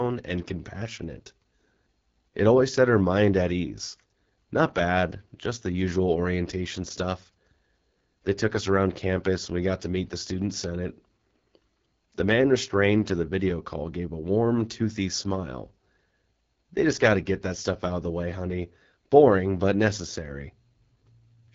and compassionate. It always set her mind at ease. Not bad, just the usual orientation stuff. They took us around campus and we got to meet the Student Senate, the man restrained to the video call gave a warm, toothy smile. They just gotta get that stuff out of the way, honey. Boring, but necessary.